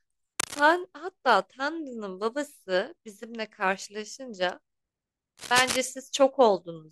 Tan, hatta Tanrı'nın babası bizimle karşılaşınca bence siz çok oldunuz